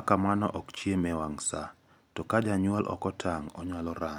makamano okchiem e wang` saa to kajanyuol okotang` onyalo ran.